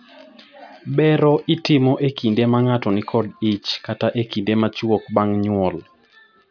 bero itimo ekinde ma ng'ato nikod ich kata ekinde machuok bang' nyuol